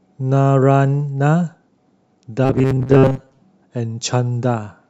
Naraina Davinder and Chanda